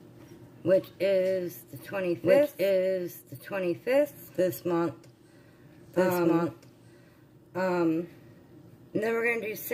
which is the 25th this month. Um,